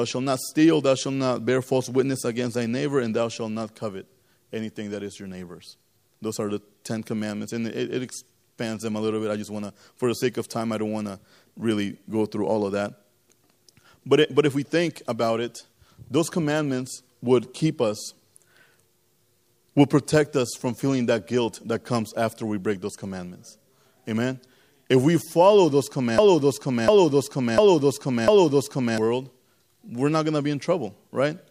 shalt not steal. Thou shalt not bear false witness against thy neighbor. And thou shalt not covet anything that is your neighbor's. Those are the Ten Commandments. And it, it expands them a little bit. I just want to, for the sake of time, I don't want to really go through all of that. But, it, but if we think about it, those commandments would keep us, would protect us from feeling that guilt that comes after we break those commandments. Amen? If we follow those commandments, world, we're not going to be in trouble, right?